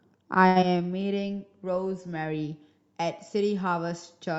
I am meeting Rosemarie at City Harvest